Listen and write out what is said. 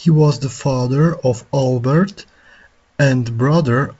He was the father of Albert and brother